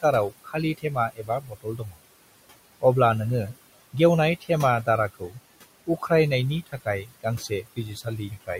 काराव खालि थेमा एबा बतल दङ', अब्ला नोङो गेवनाय थेमा दाराखौ उख्रायनायनि थाखाय गांसे बिजिरसालिनिफ्राय